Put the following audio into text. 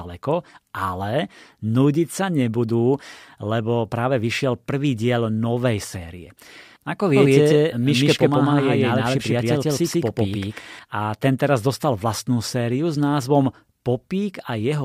ďaleko, ale nudiť sa nebudú, lebo práve vyšiel prvý diel novej série. Ako viete, Myške pomáha jej najlepší priateľ psík Popík a ten teraz dostal vlastnú sériu s názvom Popík a jeho